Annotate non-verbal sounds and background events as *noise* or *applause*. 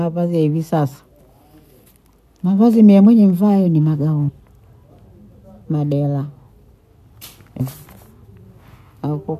mavazi ya hivi sasa, mavazi mie mwenye nivaayo ni magauni, madela *hesitation* haukukua